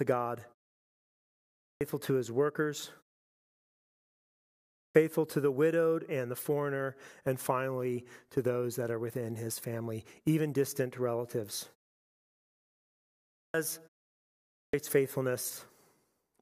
God, faithful to his workers, faithful to the widowed and the foreigner, and finally to those that are within his family, even distant relatives. Boaz demonstrates faithfulness